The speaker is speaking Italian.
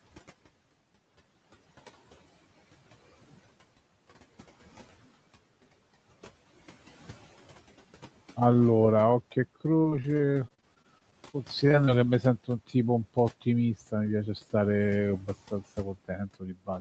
Allora, occhio e croce, considerando che mi sento un tipo un po' ottimista, mi piace stare abbastanza contento di base,